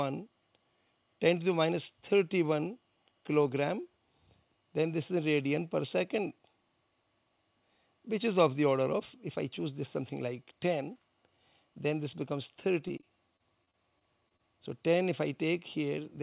10 to the minus 31 kilogram. Then this is radian per second which is of the order of if I choose this something like 10 then this becomes 30. So 10 if I take here